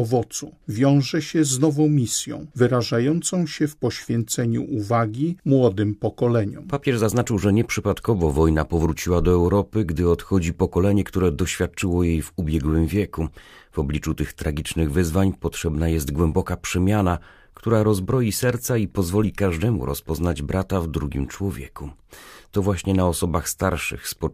owocu. Wiąże się z nową misją, wyrażającą się w poświęceniu uwagi młodym pokoleniom. Papież zaznaczył, że nieprzypadkowo wojna powróciła do Europy, gdy odchodzi pokolenie, które doświadczyło jej w ubiegłym wieku. W obliczu tych tragicznych wyzwań potrzebna jest głęboka przemiana, która rozbroi serca i pozwoli każdemu rozpoznać brata w drugim człowieku. To właśnie na osobach starszych